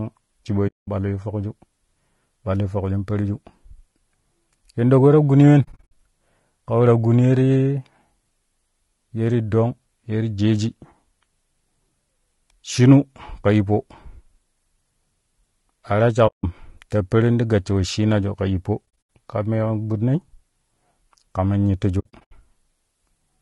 shiɓo kpali ti fokju kpali fokju in peruju yeɗok we-ta-guni wen ka we-ta-gun ye ti ye ti dong ye ti jeji shinu ka yippo a ta ya shaklom ta peru ti gassho wesshinaju ka yippo ka me kan gbidinoi ka men nyittiju